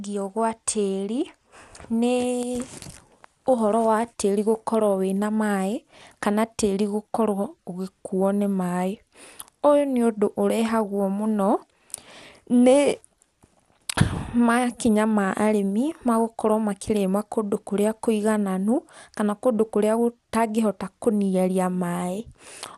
gwa tĩĩri, nĩ ũhoro wa tĩĩri gũkorwo wĩna maĩ, kana tĩĩri gũkorwo ũgĩkuuo nĩ maĩ, ũyũ nĩ ũndũ ũrehagwo mũno, nĩmakinya ma arĩmi ma gũkorwo makĩrĩma kũndũ kũrĩa kũigananu, kana kũndũ kũrĩa gũtangĩhota kũniaria maĩ